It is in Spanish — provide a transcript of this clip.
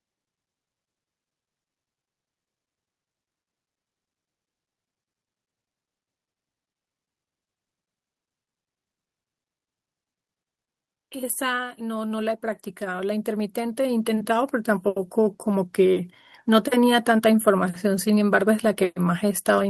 Esa no, no la he practicado, la intermitente he intentado, pero tampoco como que no tenía tanta información, sin embargo es la que más he estado